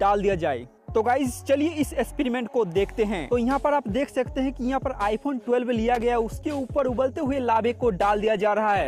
डाल दिया जाए तो गाइज चलिए इस एक्सपेरिमेंट को देखते हैं तो यहाँ पर आप देख सकते हैं कि यहाँ पर आईफोन 12 लिया गया उसके ऊपर उबलते हुए लाभे को डाल दिया जा रहा है